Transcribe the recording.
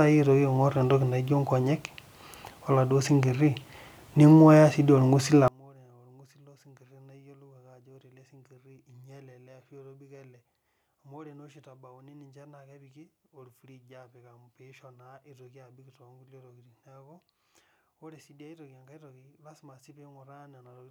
aingu nkonyek ele si kiri ninguaya si orngusil amu iyolo orngusil lele sinkiri naiyiolou ajobore ore elesinkiri na kesidai anaa kinyale amu ore itabauni na kepiki orfrige apik amu pisho eitoki abik tonkulie tokitin na lasima oimgura